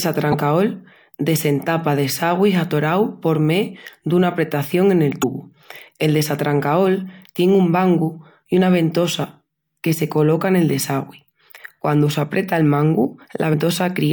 desatrancaol desentapa desagüis atoraus por mé d'una apretación en el tubu. El desatrancaol tien un mangu i una ventosa que se coloca nel desagüi. Quandu s'apreta el mangu, la ventosa cria